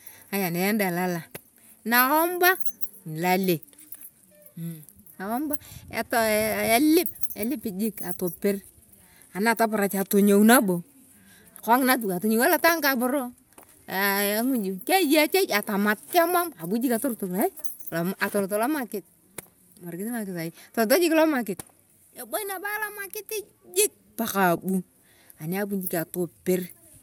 ngaya naenila lola naemba nitale elip elie jik ani natoparach atonyou nabo kongina tu atangou elataa nkaaboro eemuju keyei echa atamat kemam abu jik atorotok aiii atoloto lamarket atoloto nabo larmarket eboyii nabo alamarket jik mpaka abuu. Ani abuni jik atoper.